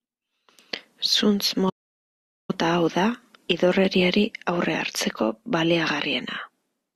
Zuntz mota hau da idorreriari aurre hartzeko baliagarriena.